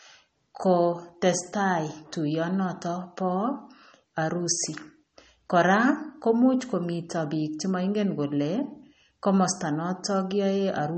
kotestai tuyonoto bo arusi. Kora komuch komito biik che moingen kole komosta noto